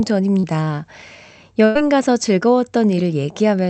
전입니다. 여행 가서 즐거웠던 일을 얘기하면서